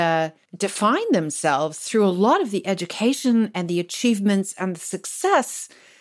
define themselves through a lot of the education and the achievements and the success